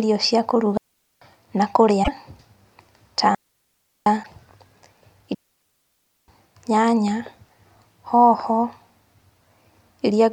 irio cia kũruga na kũrĩa ta nyanya, hoho. Iria